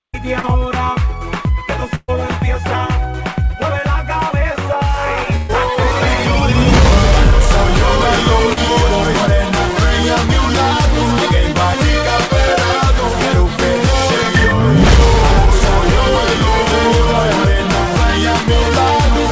y'all.